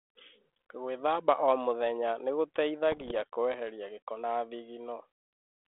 Gwíthamba o mũthenya nĩ gũteithagia kweheria gĩko na thigino.